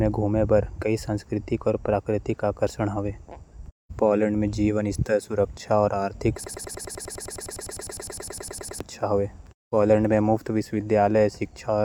मांस, सब्जी, मसाला, अउ। जड़ी बूटी के उपयोग करे जाथे। पोलिश व्यंजन म मक्खन, क्रीम, अण्डा, अउ। मसाले के भी उपयोग करे